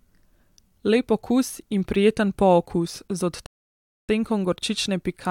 Lep okus in prijeten pookus, z odtenkom gorčične